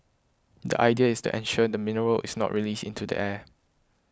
the idea is to ensure the mineral is not released into the air